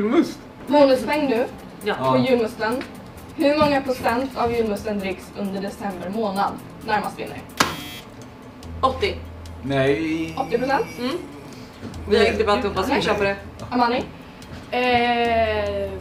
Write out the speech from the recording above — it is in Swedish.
julmust. Bonuspeng nu, på julmusten. Hur många procent av julmusten dricks under december månad? Närmast vinner. 80. Nej. 80 procent? Mm. Vi har inte debatterat ihop oss, vi kör på det. Amani? 40